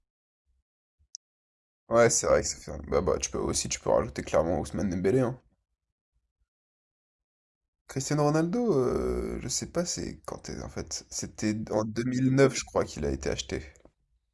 Ouais, c'est vrai que ça fait... Bah, bah, tu peux aussi tu peux rajouter clairement Ousmane Dembélé, hein. Cristiano Ronaldo, euh, je sais pas c'est quand est- en fait. C'était en deux mille neuf je crois, qu'il a été acheté.